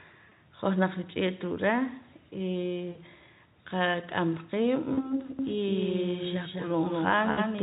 hoj naq rich'eet ruu' reh y qak'am pa qiib' y xah k'ulub' ja nituut